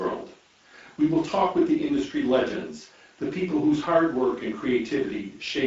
world. We will talk with the industry legends, the people whose hard work and creativity shape